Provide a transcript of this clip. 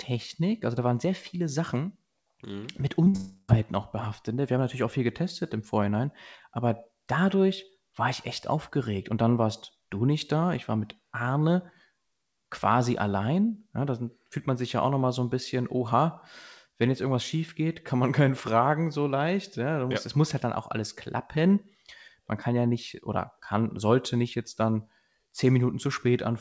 Technik, also da waren sehr viele Sachen, Mhm. mit Unsicherheiten auch behaftet. Ne? Wir haben natürlich auch viel getestet im Vorhinein, aber dadurch war ich echt aufgeregt. Und dann warst du nicht da. Ich war mit Arne quasi allein. Ja, ne? da fühlt man sich ja auch nochmal so ein bisschen, oha, wenn jetzt irgendwas schief geht, kann man keinen fragen so leicht. Ja, ne? musst, ja. Es muss halt dann auch alles klappen. Man kann ja nicht oder kann, sollte nicht jetzt dann zehn Minuten zu spät